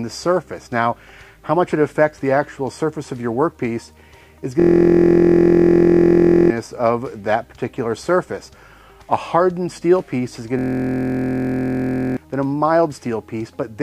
the surface. Now, how much it affects the actual surface of your workpiece is gonna hardness of that particular surface. A hardened steel piece is gonna than a mild steel piece, but